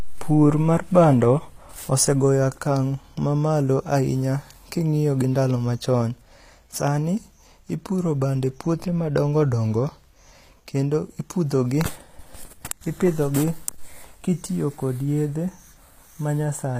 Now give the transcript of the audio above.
Pur mar bando, osegoyo akang' mamalo ahinya ki ng'iyo gi ndalo machon. Sani, ipuro bando e puothe madongo madongo kendo ipudho gi, ipidho gi kitiyo kod yedhe manyasani